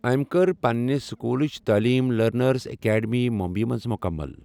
أمۍ کٔر پنِنہِ سکوٗلٕچ تٔعلیٖم لرنرز اکیڈمی، ممبئی منٛز مُکمل۔